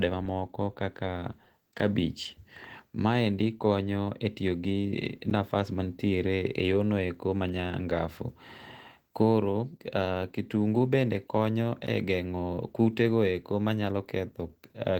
mamoko kaka kabich, maendi konyo e tiyo gi nafas mantiere e yonoeko manyangafu koro kitungu bende konyo e gengo' kutego eko manyalo ketho